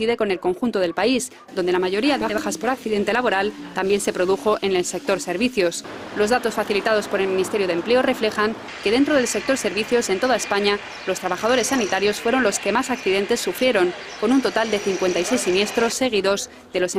con el conjunto del país, donde la mayoría de bajas por accidente laboral también se produjo en el sector servicios. Los datos facilitados por el Ministerio de Empleo reflejan que dentro del sector servicios en toda España, los trabajadores sanitarios fueron los que más accidentes sufrieron, con un total de 56 siniestros seguidos de los